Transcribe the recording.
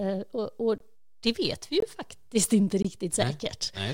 Eh, och, och, det vet vi ju faktiskt inte riktigt säkert. Nej.